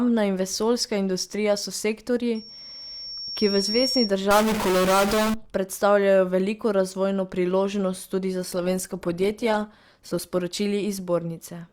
in vesoljska industrija so sektorji, ki v zvezni državi Kolorado predstavljajo veliko razvojno priložnost tudi za slovenska podjetja, so sporočili iz zbornice.